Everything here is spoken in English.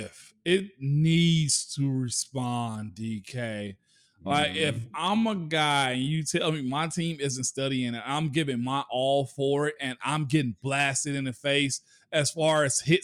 if. It needs to respond, DK. Like mm-hmm. if I'm a guy and you tell me my team isn't studying and I'm giving my all for it and I'm getting blasted in the face as far as hits